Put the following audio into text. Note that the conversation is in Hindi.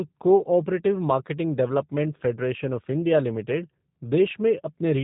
cooperative marketing development federation of India limited देश में अपने